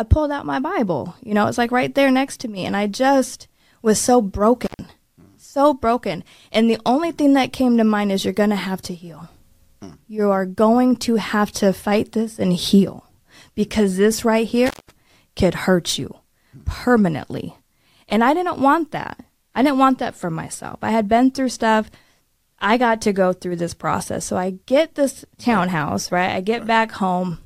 I pulled out my Bible. You know, it's like right there next to me, and I just was so broken, so broken. And the only thing that came to mind is you're gonna have to heal. Hmm. You are going to have to fight this and heal, because this right here could hurt you permanently. And I didn't want that. I didn't want that for myself. I had been through stuff I got to go through this process. So I get this townhouse, right? I get right. back home